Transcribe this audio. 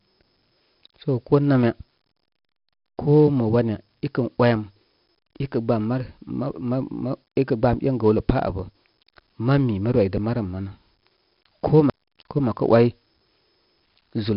So ko namya ko mo wan ya i kən ‘wayəm. Ikə gbam mə mə mərə mə ikə gbam én gəw lə pá abə mə mi mə rwidə marəm manə ko mə, ko mə kə ‘way zúl